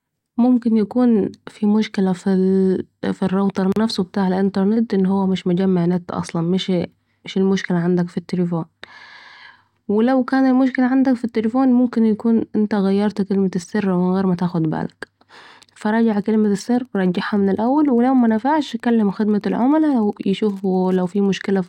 ممكن يكون في مشكلة في الللل الروتر نفسه بتاع الانترنت ان هو مش مجمع انترنت اصلا مش المشكلة عندك في التليفون ، و ممكن يكون أنت غيرت كلمة السر عندك وأنت مش واخد بالك ، فاراجع كلمة السر عندك ، رجعها من الأول ، و لو منفعش كلم خدمة العملاء يشفوفو لو في مشكلة في